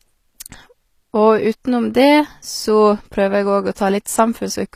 Og utenom dét, så prøver jeg óg å ta litt samfunnsøkonomi.